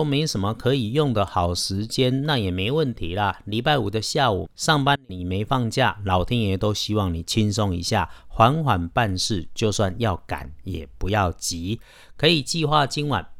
没什么可以用的好时间，那也没问题啦。礼拜五的下午上班，你没放假，老天爷都希望你轻松一下，缓缓办事，就算要赶也不要急，可以计划今晚、